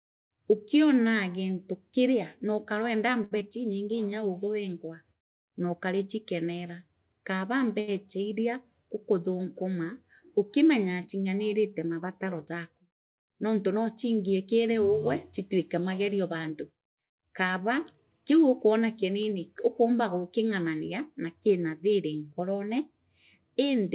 ukoraa gintu kiria nookaroende mbecha inyingi nya ugwe wengwe nookarichikerereera kaaba mbecha iria ukuthunkuma ukimenyaa chinganirite mabataro jaaku noonthi noochingie kiri ugwe chitwike mageni bando kaaba kiu ukwona kiinii ukumba gukinganinia kira thiri nkorone indi